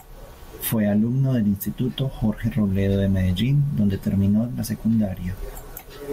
Fue alumno del Instituto Jorge Robledo de Medellín, donde terminó la secundaria.